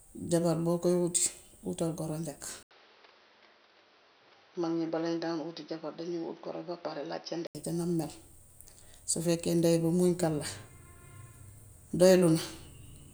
Jabar boo koy wut, wutal goro njëkk. Mag ñi balañ daan wuti jabar dañuy wut goro ba pare laaj sa nday ca nam mel. Su fekkee nday bi muñkat la, doylu na,